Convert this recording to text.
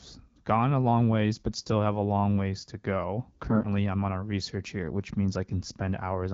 gone a long ways, but still have a long ways to go. Currently, I'm on a research year, which means I can spend hours